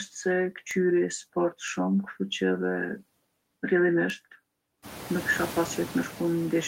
se kqyri sport shumë kshtu që edhe, rrjedhimisht, nuk kisha pasë qef me shku n'ndeshje